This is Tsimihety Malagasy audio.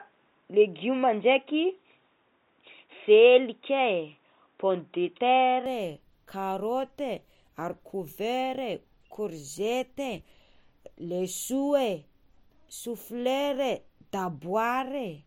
legioma ndraiky feliky e, pomme de terra e, karaoty, arikôvera, kôrzety e, laisoa e, soflera, daboara e.